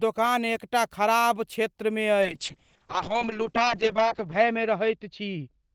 दोकान एकटा खराब क्षेत्रमे अछि आ हम लुटा जयबाक भयमे रहैत छी।